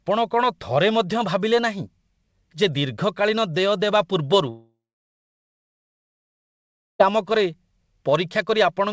ଆପଣ କ'ଣ ଥରେ ମଧ୍ୟ ଭାବିଲେନାହିଁ, ଯେ ଦୀର୍ଘକାଳୀନ ଦେୟ ଦେବା ପୂର୍ବରୁ କାମ କରେ ପରୀକ୍ଷା କରି ଆପଣଙ୍କର